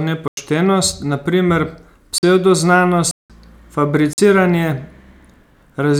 nepoštenost, na primer psevdoznanost, fabriciranje